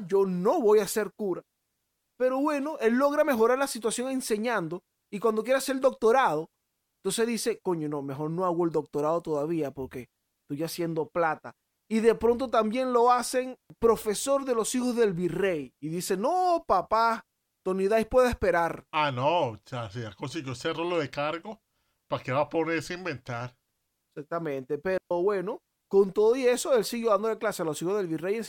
yo no voy a ser cura. Pero bueno, él logra mejorar la situación enseñando y cuando quiere hacer el doctorado, entonces dice, coño, no, mejor no hago el doctorado todavía porque estoy haciendo plata. Y de pronto también lo hacen profesor de los hijos del virrey. Y dice, no, papá, Dice puede esperar. Ah, no, ya, ya consiguió ese de cargo. ¿Para qué va a ponerse a inventar? Exactamente, pero bueno, con todo y eso, él siguió dándole clase a los hijos del virrey,